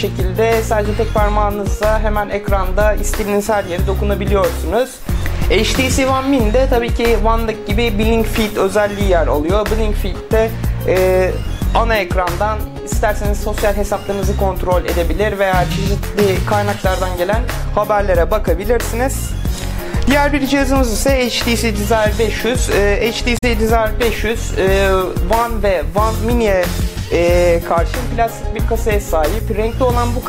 şekilde sadece tek parmağınızla hemen ekranda istediğiniz her yere dokunabiliyorsunuz. HTC One Mini de tabii ki One'daki gibi Blink Feed özelliği yer alıyor. Blink Feed'de e, ana ekrandan isterseniz sosyal hesaplarınızı kontrol edebilir veya çeşitli kaynaklardan gelen haberlere bakabilirsiniz. Diğer bir cihazımız ise HTC Desire 500. Ee, HTC Desire 500 e, One ve One Mini'ye e, karşı plastik bir kasaya sahip. Renkli olan bu